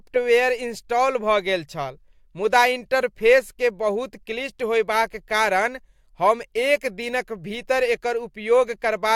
software install भऽ गेल छल मुदा इन्टरफेसकेँ बहुत क्लिष्ट होएबाक कारण हम एक दिनक भीतर एकर उपयोग करबाक